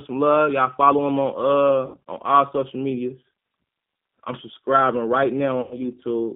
some love. Y'all follow him on uh on all social medias. I'm subscribing right now YouTube.